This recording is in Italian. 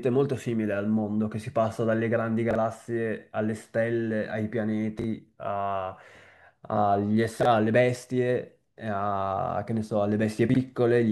è molto simile al mondo che si passa dalle grandi galassie alle stelle, ai pianeti, a- agli ess- alle bestie, e a- che ne so, alle bestie piccole, gli